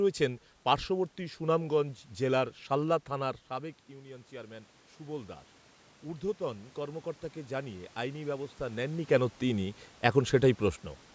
রয়েছেন পার্শবর্তী সুনামগঞ্জ জেলার শাল্লা থানার সাবেক ইউনিয়ন চেয়ারম্যান সুবল দাস ৷ঊর্ধ্বতন কর্মকর্তাকে জানিয়ে আইনি ব্যবস্থা নেননি কেন তিনি, এখন সেটাই প্রশ্ন।